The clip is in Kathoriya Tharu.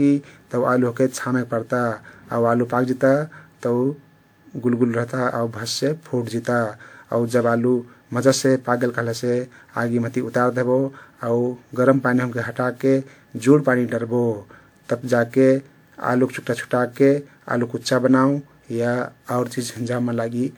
तउ आलु ओहके छमेक पर्ता । आलु पाकजिता तउ गुलगुल रहता आउ भस से फुटजिता आउ आलु मजासे पाकगेल कहलेसे आगी महती उतार देहबो आउ गरम पानी हटाके जुड पानी डरबो । तब जाके आलुक चुक्टा छुटाके आलुक कुच्चा बनाउँ या आउर चिझ फे जा मन लागी